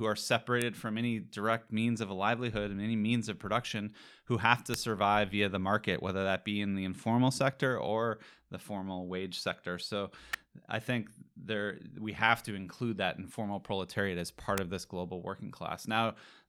are separated from any direct means of a livelihood and any means of production, who have to survive via the market, whether that be in the informal sector or the formal wage sector. So I think there we have to include that informal proletariat as part of this global working class. Now,